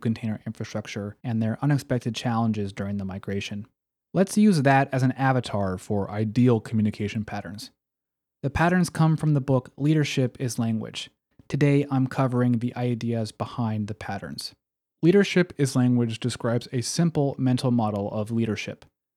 container infrastructure and their unexpected challenges during the migration. Let's use that as an avatar for ideal communication patterns. The patterns come from the book Leadership is Language. Today, I'm covering the ideas behind the patterns. Leadership is Language describes a simple mental model of leadership.